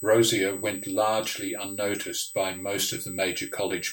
Rozier went largely unnoticed by most of the major college